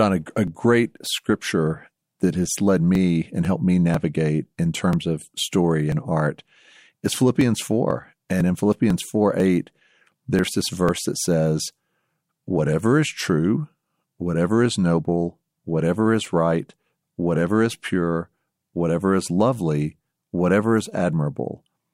John, a, a great scripture that has led me and helped me navigate in terms of story and art is Philippians 4. And in Philippians 4 8, there's this verse that says, Whatever is true, whatever is noble, whatever is right, whatever is pure, whatever is lovely, whatever is admirable.